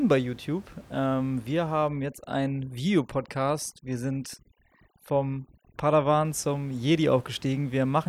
bei YouTube. Ähm, wir haben jetzt einen Videopodcast. Wir sind vom Padawan zum Jedi aufgestiegen. Wir machen